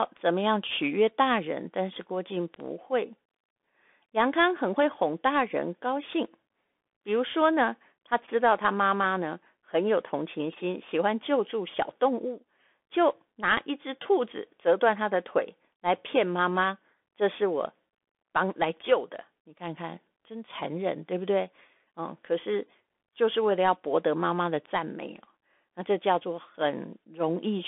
怎么样取悦大人，但是郭靖不会。杨康很会哄大人高兴，比如说呢，他知道他妈妈呢很有同情心，喜欢救助小动物，就拿一只兔子折断他的腿来骗妈妈。这是我帮来救的，你看看，真残忍，对不对？嗯，可是就是为了要博得妈妈的赞美哦。那这叫做很容易